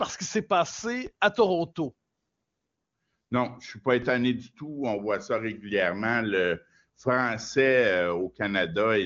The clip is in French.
par ce qui s'est passé à Toronto? Non, je suis pas étonné du tout. On voit ça régulièrement. Le français euh, au Canada